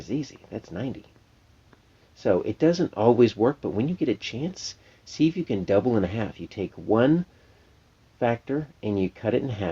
is easy. That's 90. So it doesn't always work, but when you get a chance, see if you can double in half. You take one factor and you cut it in half